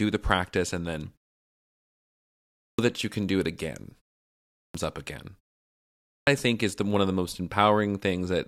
the practice, and then that you can do it again comes up again I think is the, one of the most empowering things that